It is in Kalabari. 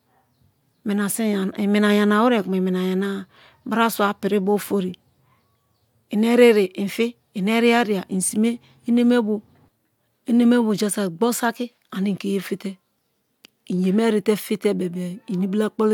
ị mina yana-were kuma gbala i mina yana-a braswa piri bọ ofori ị eriri ị fi ị eriaria ị sime enemebro, onemebo jasaki gboni saki ane ị ke ye fite ị ye ne arite fite bebe-e ị ibila kpolite